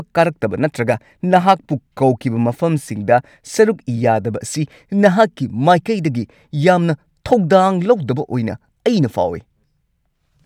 ꯀꯥꯔꯛꯇꯕ ꯅꯠꯇ꯭ꯔꯒ ꯅꯍꯥꯛꯄꯨ ꯀꯧꯈꯤꯕ ꯃꯐꯝꯁꯤꯡꯗ ꯁꯔꯨꯛ ꯌꯥꯗꯕ ꯑꯁꯤ ꯅꯍꯥꯛꯀꯤ ꯃꯥꯏꯀꯩꯗꯒꯤ ꯌꯥꯝꯅ ꯊꯧꯗꯥꯡ ꯂꯧꯗꯕ ꯑꯣꯏꯅ ꯑꯩꯅ ꯐꯥꯎꯏ ꯫